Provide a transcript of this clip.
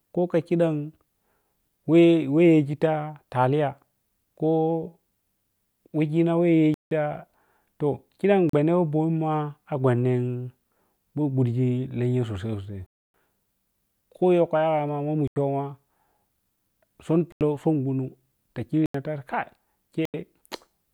kho kha khidan weh-weh yeji ta taliya kho wikhina weh yeji ta to khiram gwanne weh bomi ma a gwanne gurji lenya so sai so sai kho kha yagai ma kyo ma sun peleu sun gwanum ta khirina kai